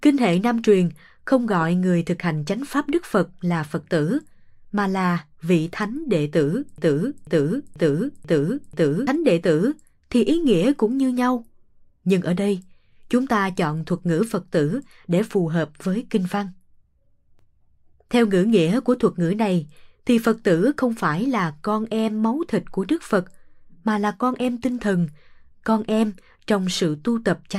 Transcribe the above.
Kinh hệ Nam truyền không gọi người thực hành chánh pháp Đức Phật là Phật tử, mà là vị thánh đệ tử. thánh đệ tử thì ý nghĩa cũng như nhau. Nhưng ở đây, chúng ta chọn thuật ngữ Phật tử để phù hợp với kinh văn. Theo ngữ nghĩa của thuật ngữ này, thì Phật tử không phải là con em máu thịt của Đức Phật, mà là con em tinh thần, con em trong sự tu tập chánh